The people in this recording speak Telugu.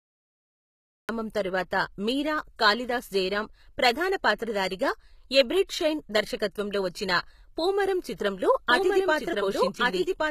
విరామం తరువాత మీరా, కాళిదాస్ జయరాం ప్రధాన పాత్రధారిగా ఎబ్రిడ్ షైన్ దర్శకత్వంలో వచ్చిన పూమరం చిత్రంలో అతిథి పాత్ర పోషించింది.